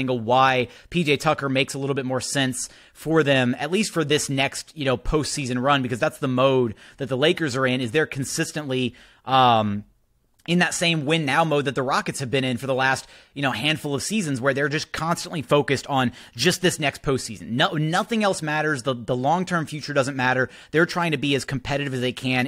angle why PJ Tucker makes a little bit more sense for them, at least for this next, you know, postseason run, because that's the mode that the Lakers are in. Is they're consistently. Um, in that same win now mode that the Rockets have been in for the last, you know, handful of seasons where they're just constantly focused on just this next postseason. No nothing else matters. The the long-term future doesn't matter. They're trying to be as competitive as they can